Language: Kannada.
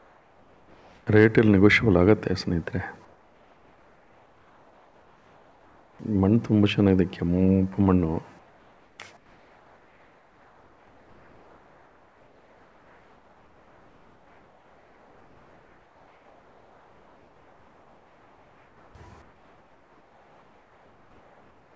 ರೇಟಲ್ಲಿ ನೆಗೋಷಿಯಬಲ್ ಆಗುತ್ತೆ ಸ್ನೇಹಿತರೆ ಮಣ್ಣು ತುಂಬ ಚೆನ್ನಾಗಿದೆ ಕೆಂಪು ಮಣ್ಣು